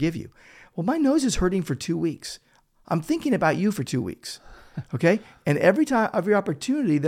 you. Well, my nose is hurting for two weeks. I'm thinking about you for two weeks. Okay. and every time, every opportunity that